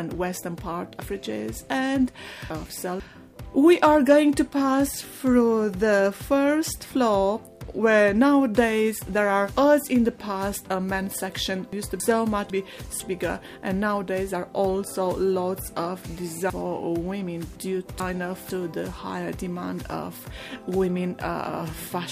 and western part of Selfridges and we are going to pass through the first floor where nowadays there are us in the past a men's section used to be so much bigger and nowadays there are also lots of designer for women due to the higher demand of women uh, fashion